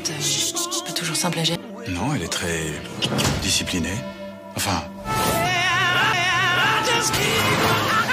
euh, c'est pas toujours simple à gérer, Non, elle est très disciplinée. Enfin...